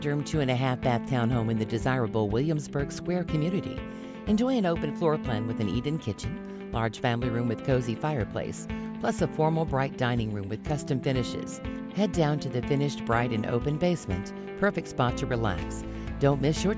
bedroom, two and a half bath townhome in the desirable Williamsburg Square community. Enjoy an open floor plan with an eat in kitchen, large family room with cozy fireplace, plus a formal bright dining room with custom finishes. Head down to the finished bright and open basement, perfect spot to relax. Don't miss your